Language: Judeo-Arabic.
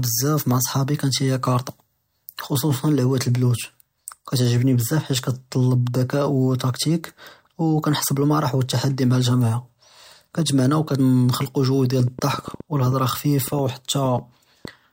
בְּזַאף מְעַא Ṣְחַאבִּי כָּאנְת הִיא כַּארְטָה חְחוּصָּה לְעְבַּת אֶלְבְּלוּט כַּאתְעְגְּבְנִי בְּזַאף חִית כַּאתְתְּطַלַּב דְּכָא וְתַקְתִּיק וְכָּאנְחַס בְּאֶלְמַרַח וְאֶלְתַּחַדִּי מְעַא אֶלְגַ'מַاعָה כַּאתְגַ'מַעְנַא וְכָּאנְכְלְּקוּ ג'וּ דִּיַאל אֶלְضَّחַك וְאֶלְהַדְרָה חְפִיפָה וְحַתַּּי